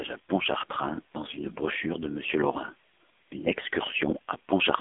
à Pontchartrain, dans une brochure de Monsieur Lorin : UNE EXCURSION A PONTCHARTRAIN.